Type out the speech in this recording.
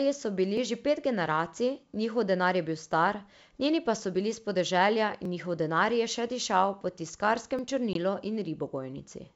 so bili že pet generacij, njihov denar je bil star, njeni pa so bili s podeželja in njihov denar je še dišal po tiskarskem črnilu in ribogojnici.